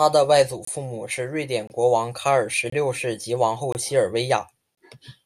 的外祖父母是瑞典国王卡尔十六世及王后西尔维娅。